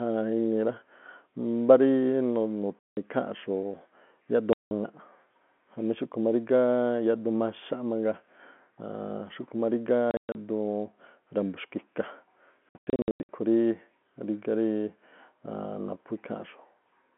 mbaꞌja enii rá, mbá ríí nu̱- nu̱thaa̱n ikháa̱nꞌxu̱ yaꞌduun maŋa̱ꞌ jamí xúꞌkhu̱ máá rígá yaꞌdu maxaꞌ mangaa, xúꞌkhu̱ máá rígá yaꞌduun ra̱mbu̱ xki̱ka̱. Atsú inii ríꞌkhui̱ rígá ríí naphú ikháa̱nꞌxu̱.